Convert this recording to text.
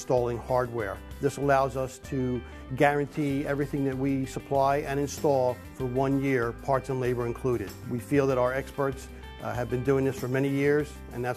installing hardware. This allows us to guarantee everything that we supply and install for one year, parts and labor included. We feel that our experts uh, have been doing this for many years, and that's